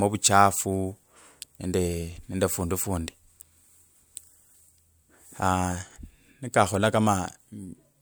mo ovuchafu nende fundu fundi. Aa nikakhola kama